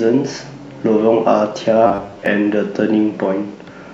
Lorong Ah Thia and The Turning Point